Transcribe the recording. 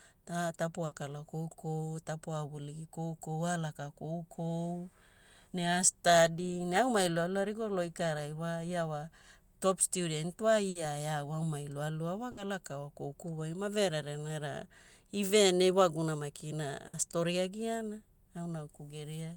A tapua kala koukou, tapua vuligi koukou, alaka koukou ne astudy ne aumai lualua rigolo ikarai wa, ia wa top student wa ia e au, aumai lualua wa, galakaoa koukouwai mavererena era even ewaguna makina astori agiana au nauku geriai